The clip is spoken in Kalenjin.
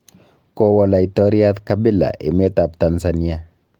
Kowo laitoryat Kabila emet ab Tanzania